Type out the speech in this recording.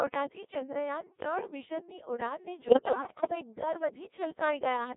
ચંદ્રયાન ત્રણ મિશનની ઉડાનને જોતાં અમે ગર્વથી છલકાઈ ગયા